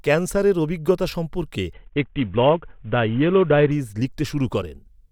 ক্যান্সারের অভিজ্ঞতা সম্পর্কে একটি ব্লগ, দ্য ইয়েলো ডায়েরিজ লিখতে শুরু করেন।